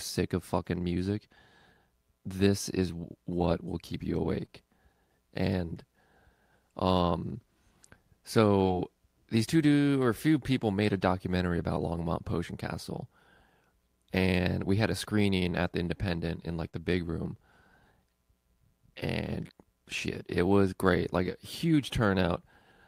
sick of fucking music, this is what will keep you awake. And um so these two do or a few people made a documentary about Longmont Potion Castle. And we had a screening at the Independent in like the big room. And shit, it was great. Like a huge turnout.